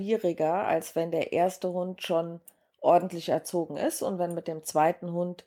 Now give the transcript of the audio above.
schwieriger, als wenn der erste Hund schon ordentlich erzogen ist und wenn mit dem zweiten Hund